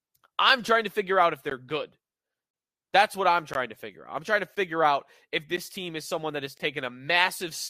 I'm trying to figure out if they're good. That's what I'm trying to figure out. I'm trying to figure out if this team is someone that has taken a massive